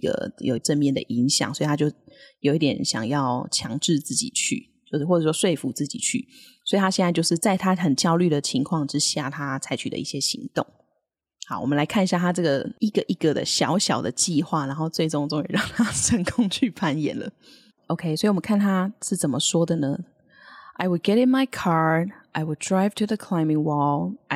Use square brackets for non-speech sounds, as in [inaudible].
个有正面的影响，所以他就有一点想要强制自己去，就是或者说说服自己去。所以他现在就是在他很焦虑的情况之下，他采取的一些行动。好，我们来看一下他这个一个一个的小小的计划，然后最终终于让他成功去攀岩了。OK，所以我们看他是怎么说的呢？I [laughs] would get in my car, I would drive to the climbing wall,